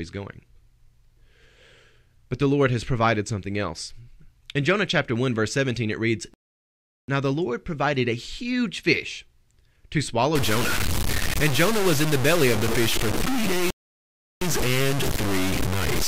he's going. But the Lord has provided something else. In Jonah chapter 1 verse 17 it reads, "Now the Lord provided a huge fish to swallow Jonah." And Jonah was in the belly of the fish for three days and three nights.